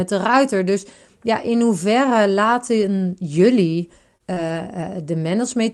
met de ruiter. Dus ja, in hoeverre laten jullie de managementmethode